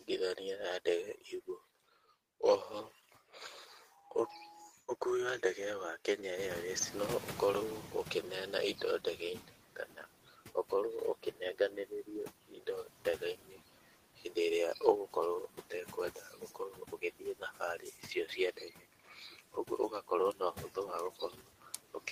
ũkĩringithania na ndegeO ho ũkui wa indo wa ndege wa Kenya Airways no ũkorwo ũkĩneana indo ndege-inĩ, kana ũkorwo ũkĩnenganĩrĩrio indo ndege-inĩ hĩndĩ ĩrĩa ũgũkorwo ũtekwenda gũkorwo ũgĩthiĩ thabarĩ icio cia ndege. Ũguo ũgakorwo na ũhũthũ wa gũkorwo ũkĩhũra